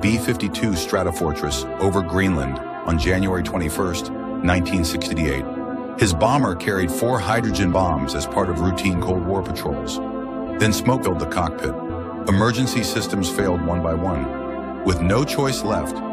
B-52 Stratofortress over Greenland on January 21, 1968. His bomber carried four hydrogen bombs as part of routine Cold War patrols. Then smoke filled the cockpit. Emergency systems failed one by one. With no choice left,